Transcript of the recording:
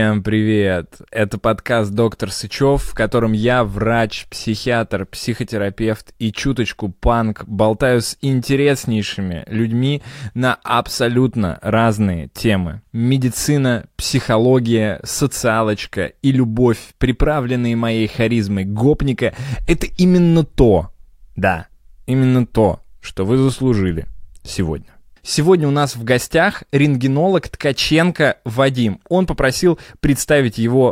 Всем привет! Это подкаст «Доктор Сычев», в котором я, врач, психиатр, психотерапевт и чуточку панк болтаю с интереснейшими людьми на абсолютно разные темы. Медицина, психология, социалочка и любовь, приправленные моей харизмой гопника — это именно то, да, именно то, что вы заслужили сегодня. Сегодня у нас в гостях рентгенолог Ткаченко Вадим. Он попросил представить его